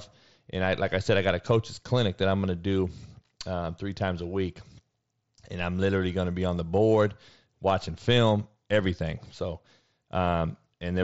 and I like I said, I got a coach's clinic that I'm going to do uh, three times a week, and I'm literally going to be on the board, watching film, everything. So, um, and there'll